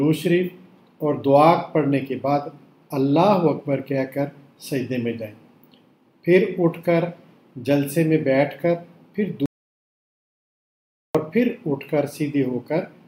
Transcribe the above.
دروشری اور دعا پڑھنے کے بعد اللہ اکبر کہہ کر سجدے میں جائیں پھر اٹھ کر جلسے میں بیٹھ کر پھر اور پھر اٹھ کر سیدھے ہو کر